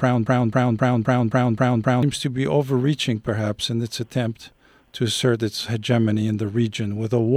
crown seems to be overreaching perhaps in its attempt to assert its hegemony in the region with a war